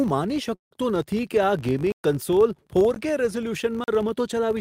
માની શકતો નથી કે આ ગેમિંગ કન્સોલ ફોરકે રિઝોલ્યુશનમાં રમતો ચલાવી